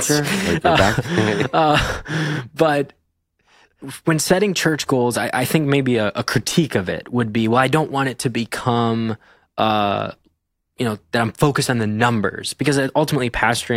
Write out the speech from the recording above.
future, like uh, uh, but when setting church goals, I, I think maybe a, a, critique of it would be, well, I don't want it to become, uh, you know, that I'm focused on the numbers because ultimately pastoring,